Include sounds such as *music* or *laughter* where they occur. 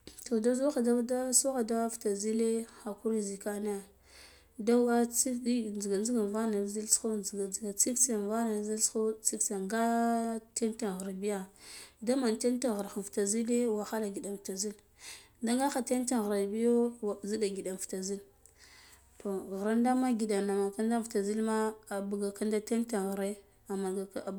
to da zo ghe de suka da fita zile hakuri zikane da tai *hesitation* jzigan jzigan vana zilta kho tsif ta ya vana zilta kho tsiftsiya nga tantan ghre biya daman tanten ghre fata zile wahala fita zil nde ngakhe tenten ghne biyo ziɗa giɗa fut zil toh grindama ngiɗene ƙindaf ta zila ma abuga khinda tenten ghre ananga